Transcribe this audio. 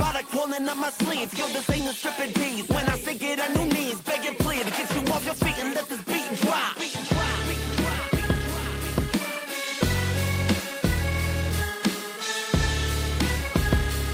spot, like pulling up my sleeve. Yo, this ain't a stripping tease. When I stick it on your knees, beg and plead to get you off your feet and let this beat drop.